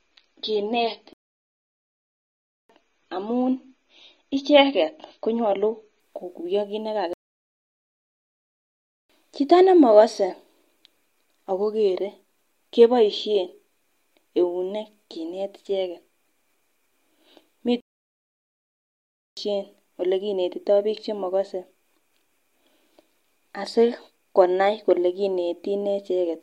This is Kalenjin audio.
kinet amun icheket konyolu kokuyo kiit nikakimwa chito nimokose akokerei keboishe eunek kinet icheket mitukuk chekeboishe olekinetitoi piik chemakase asikonai kole kineti ne icheket